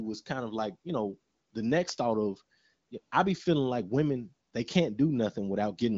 was kind of like you know the next thought of I be feeling like women they can't do nothing without getting